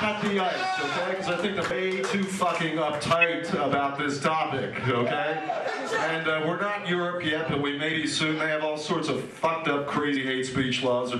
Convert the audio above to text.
the ice, okay? Because I think the way too fucking uptight about this topic, okay? And uh, we're not Europe yet, but we may be soon. They have all sorts of fucked up, crazy hate speech laws. They're